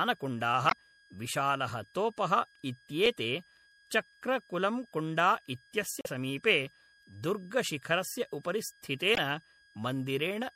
स्नानकुण्डाः, विशालः तोपः, इत्येते चक्रकुलम्कुण्डा इत्यस्य समीपे, दुर्गशिखरस्य उपरि स्थितेन मन्दिरेण